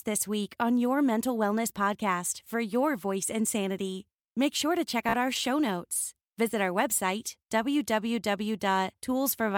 this week on your Mental Wellness Podcast for Your Voice and Sanity. Make sure to check out our show notes. Visit our website, www.toolsforvitality.com,